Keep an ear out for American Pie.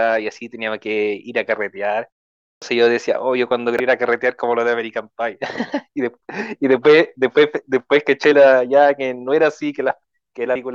y así tenía que ir a carretear. Entonces yo decía, oh, yo cuando ir a carretear como los de American Pie. Y, de- y después, después, después que eché la- ya que no era así, que la, que la película